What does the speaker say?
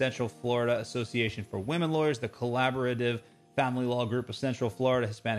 Central Florida Association for Women Lawyers, the Collaborative Family Law Group of Central Florida, Hispanic